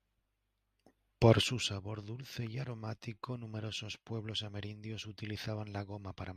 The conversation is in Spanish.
Por su sabor dulce y aromático, numerosos pueblos amerindios utilizaban la goma para